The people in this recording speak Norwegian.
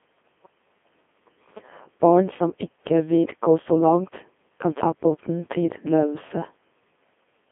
Barn som ikke vil gå så langt, kan ta båten til Røoset.